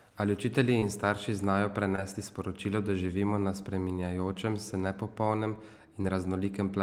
Ali učitelji in starši znajo prenesti sporočilo, da živimo na spreminjajočem se, nepopolnem in raznolikem